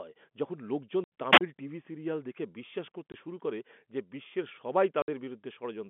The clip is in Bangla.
হয় যখন লোকজন তামিল টিভি সিরিয়াল দেখে বিশ্বাস করতে শুরু করে যে বিশ্বের সবাই তাদের বিরুদ্ধে ষড়যন্ত্র